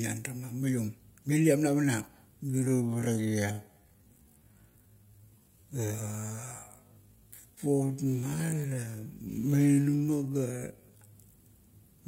tinan irama ga maiom, meliam navanap mirio, parakiap. Papot ma la, mionama ga,